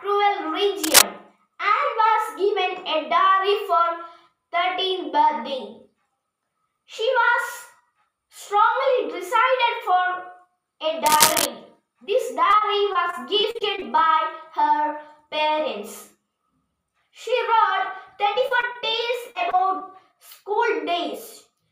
cruel regime and was given a diary for 13th birthday. She was strongly decided for a diary. This diary was gifted by her parents. She wrote 34 tales about school days.